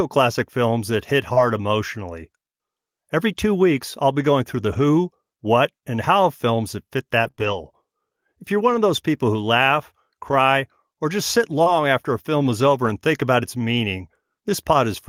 so classic films that hit hard emotionally. Every two weeks, I'll be going through the who, what, and how of films that fit that bill. If you're one of those people who laugh, cry, or just sit long after a film is over and think about its meaning, this pod is for